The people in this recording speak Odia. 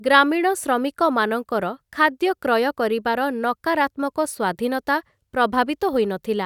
ଗ୍ରାମୀଣ ଶ୍ରମିକମାନଙ୍କର ଖାଦ୍ୟ କ୍ରୟ କରିବାର ନକାରାତ୍ମକ ସ୍ୱାଧୀନତା ପ୍ରଭାବିତ ହୋଇନଥିଲା ।